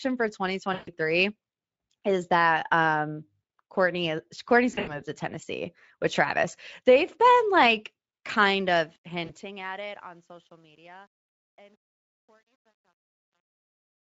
for 2023 is that um Kourtney Kourtney's going to move to Tennessee with Travis. They've been like kind of hinting at it on social media and Kourtney's been done with the show for a long